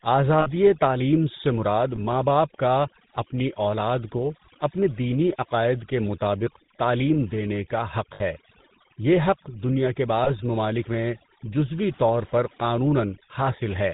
آزادیِ تعلیم سے مراد ماں باپ کا اپنی اولاد کو اپنے دینی عقائد کے مطابق تعلیم دینے کا حق ہے۔ یہ حق دنیا کے بعض ممالک میں جُزوی طور پر قانوناً حاصل ہے۔